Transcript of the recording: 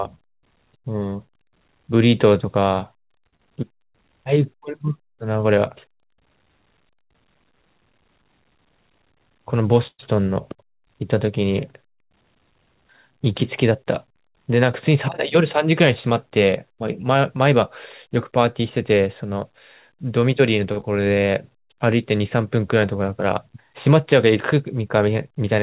うん。ブリトーとか、いいこれだな、これは。このボストンの行った時に、行きつけだった。で、なんか普通にさ夜3時くらいに閉まって、まま毎晩よくパーティーしてて、その、ドミトリーのところで歩いて2、3分くらいのところだから、閉まっちゃうから行くみかみみたい